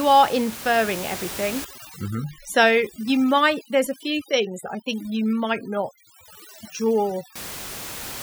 are inferring everything. Mm-hmm. So you might, there's a few things that I think you might not draw